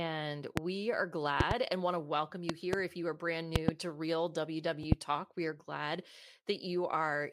And we are glad and want to welcome you here. If you are brand new to Real WW Talk, we are glad that you are